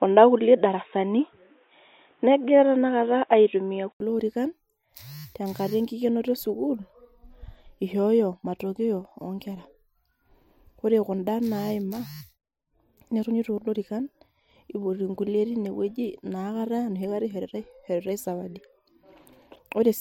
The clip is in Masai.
kuna kulie darasani, negira tanakata aitumia kulo orikan, tenkata enkikenoto esukuul, ishooyo matokeo onkera. Ore kunda naima, netoni tolorikan, ipoti nkulie tinewueji naakata enoshi kata ishoritai sawadi. Ore